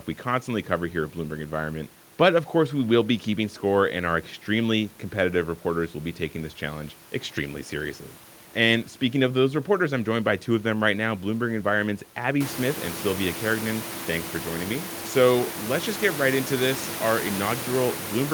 we constantly cover here at Bloomberg Environment. But of course, we will be keeping score, and our extremely competitive reporters will be taking this challenge extremely seriously. And speaking of those reporters, I'm joined by two of them right now Bloomberg Environment's Abby Smith and Sylvia Carignan. Thanks for joining me. So let's just get right into this our inaugural Bloomberg